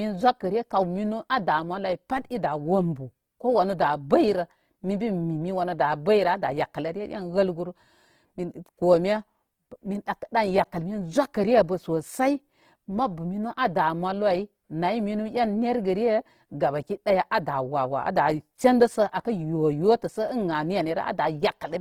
mi zokəre kawminu ada malu ay pat i da wombə wanu da bəyro. Min bə mi mimin wanu da bəyro a da yakələre en wəl guru kome mi dəkə dən yakəl min zokərə abə sosai mabu minu ada malu ay nayi minu en nergəre ada wa wa gabaki dəya a da sendəsə ada yakələre